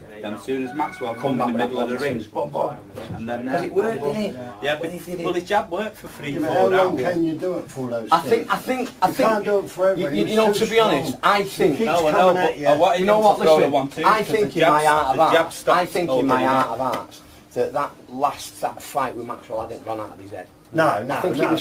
as soon as Maxwell come in the middle of the ring, spot bot, and then... Because it worked, didn't it? Yeah, but, well, his jab worked for three, four hours. How long can you do it for those I think, I think, I think... You can't do it for You, know, to be honest, I think... No, I know, but you know what, listen, I think in my art of hearts, I think in my art of hearts, that that last that fight with Maxwell hadn't gone out of his head. No, no, I think no. it was